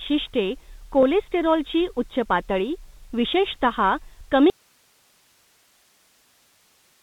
वैशिष्ट्ये कोलेस्टेरॉलची उच्च पातळी, विशेषतहा कमी